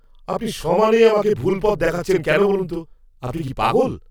আপনি সমানে আমাকে ভুল পথ দেখাচ্ছেন কেন বলুন তো? আপনি কি পাগল?